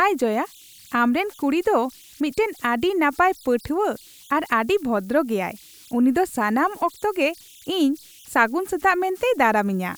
ᱦᱟᱭ ᱡᱚᱭᱟ, ᱟᱢᱨᱮᱱ ᱠᱩᱲᱤ ᱫᱚ ᱢᱤᱫᱴᱟᱝ ᱟᱹᱰᱤ ᱱᱟᱯᱟᱭ ᱯᱟᱹᱴᱷᱣᱟᱹ ᱟᱨ ᱟᱹᱰᱤ ᱵᱷᱚᱫᱨᱚ ᱜᱮᱭᱟᱭ ᱾ ᱩᱱᱤ ᱫᱚ ᱥᱟᱱᱟᱢ ᱚᱠᱛᱚ ᱜᱮ ᱤᱧ ᱥᱟᱹᱜᱩᱱ ᱥᱮᱛᱟᱜ ᱢᱮᱱᱛᱮᱭ ᱫᱟᱨᱟᱢᱤᱧᱟ ᱾